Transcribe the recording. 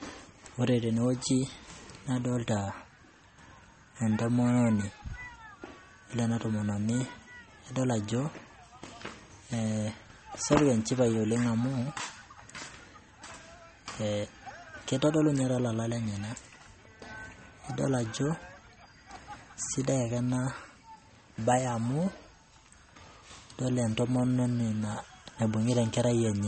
Ore tenewueji nadolta entomononi ore entomononi nadol ajo sapuk enchipae oleng amu kitodolu nye tolarin lenyenak idol ajo sidai akenena bae amu idol entomononi naibungita emkwrai enye